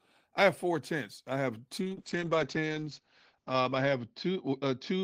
I have four tents. I have two 10 by tens. Um, I have two uh, two